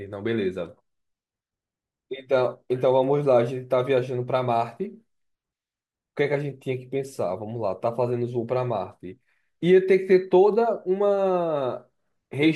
não, beleza. Então, então vamos lá, a gente está viajando para Marte. O que é que a gente tinha que pensar? Vamos lá, tá fazendo voo para Marte. Ia ter que ter toda uma